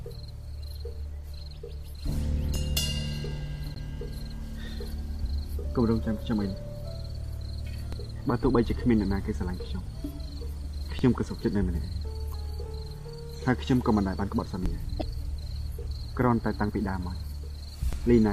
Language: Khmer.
គម្រោងចាំខ្ញុំអីបើទោះបីជាគ្មានអ្នកណាគេស្រឡាញ់ខ្ញុំខ្ញុំក៏សុខចិត្តនៅម្នាក់ហើយខ្ញុំក៏មិនដែលបានក្បត់សន្យាគ្រាន់តែតាំងពីដើមមកលីណា